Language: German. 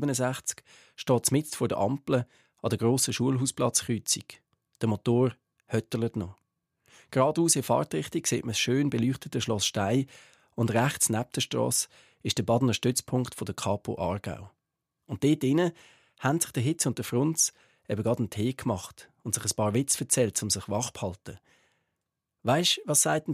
1967, steht mitten vor der Ampel an der grossen Schulhausplatzkreuzung. Der Motor höttelt noch. Geradeaus in Fahrtrichtung sieht man das schön beleuchtete Schloss Stein und rechts neben der Strasse ist der Badener Stützpunkt von der Kapo Aargau. Und dort drinnen haben sich der Hitze und der Frunz eben gerade einen Tee gemacht und sich ein paar Witze erzählt, um sich wach zu halten. Weisst, was sagt ein